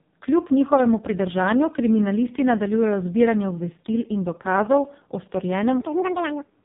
Kljub njihovemu pridržanju kriminalisti nadaljujejo zbiranje obvestil in dokazov o storjenem kaznivem dejanju.